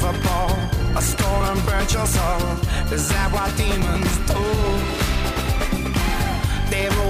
Is that what demons do? Oh. They rule